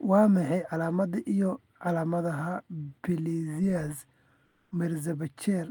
Waa maxay calaamadaha iyo calaamadaha Pelizaeus Merzbacher